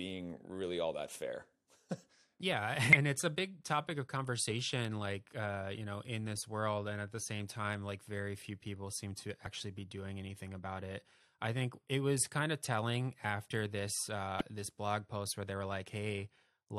being really all that fair. yeah, and it's a big topic of conversation like uh, you know, in this world and at the same time like very few people seem to actually be doing anything about it. I think it was kind of telling after this uh this blog post where they were like, "Hey,